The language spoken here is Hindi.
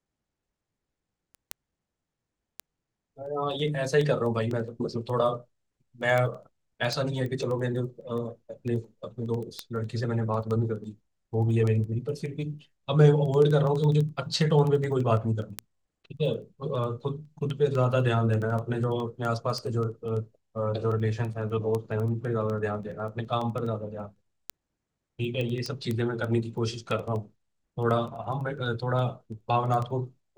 मैं, अ, ये ऐसा ही कर रहा हूँ भाई मैं तो मतलब थोड़ा मैं ऐसा नहीं है कि चलो मैंने अ, अपने अपने दोस्त लड़की से मैंने बात बंद कर दी वो भी है मेरी पूरी पर फिर भी अब मैं अवॉइड कर रहा हूँ कि मुझे अच्छे टोन में भी कोई बात नहीं करनी ठीक है अ, खुद खुद पे ज्यादा ध्यान देना है अपने जो अपने आसपास के जो अ, अ, जो रिलेशन हैं जो दोस्त हैं उन पे ज्यादा ध्यान देना है अपने काम पर ज्यादा ध्यान ठीक है ये सब चीजें मैं करने की कोशिश कर रहा हूँ थोड़ा हम थोड़ा भावनात्मक